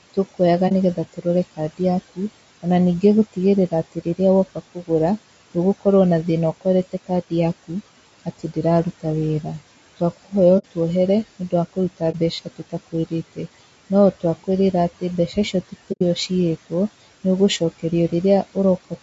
tũkuoyaga nĩ getha tũrore kandi yaku, ona ningĩ gũtigĩrĩra atĩ rĩrĩa woka kũgũra, ndũgũkorwo na thĩna ũkorete kandi yaku atĩ ndĩraruta wĩra. Twakũhoya ũtuohere nĩ ũndũ wa kũruta mbeca tũtakwĩrĩte, no twakwĩrĩra atĩ mbeca icio ti kũiywo ciiyĩtwo , nĩ ũgũcokerio rĩrĩa ũroka